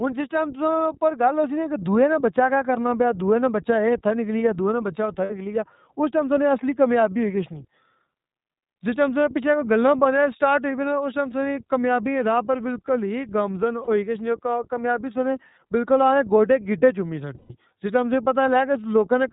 ہن جِس ٹائم تُساں اپر گل ہوسی نہ کہ دوے نہ بچہ کہ کرنا پیا دوے نہ بچہ اے ہتھاں نکلی گیا دوے نا بچہ اوتھے نکلی گیا اُس ٹائم سمجھنا اصلی کامیابی ہوئی گشنی, جِس ٹائم سنے پیچھے کوئی گلاں بانے سٹارٹ ہوئی گنا اُس ٹائم سمجھنا کہ کامیابی نی راہ پر بالکل ہی گامزن ہوئی گشنے او کامیابی سمجھنا بالکل اخنے گوڈے گٹے چُمی سٹنی تُساں نی پتہ لگنا کہ لوکاں نے